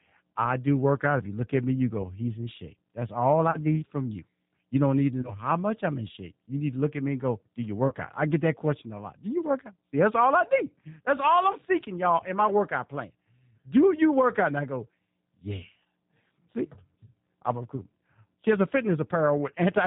I do work out. If you look at me, you go, he's in shape. That's all I need from you. You don't need to how much I'm in shape. You need to look at me and go, do you work out? I get that question a lot. Do you work out? See, that's all I need. That's all I'm seeking, y'all, in my workout plan. Do you work out? And I go, yeah. See, I'm a crew. She has a fitness apparel with